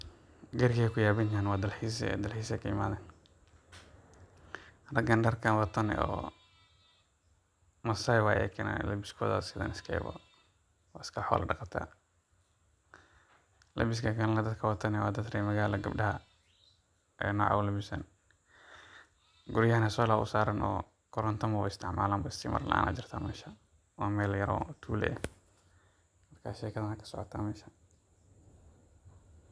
geeriga ayeey ku yaaban yihiin, dalxiis ayeey ka imaadeen ragaan darkan watona masaay waye ayagana labiskooda ayaa sidan iska ah, waa iska xoola daqata leebiska kale dadka watana waa dad reer magaal ah gabdaha noocas ulabisan, guryahan solar ayaa usaaran oo koronta maba isticmaalan istiima laan ayaa jirto meesha, waa meel yar oo tuulo eh.